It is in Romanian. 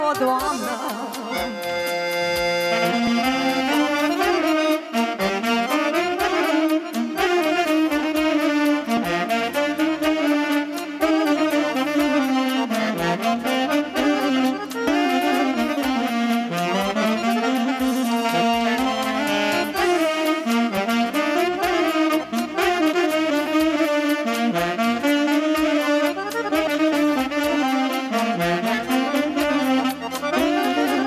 o doamnă